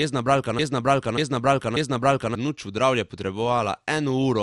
Jezna Črnuč v Dravlje potrebovala eno uro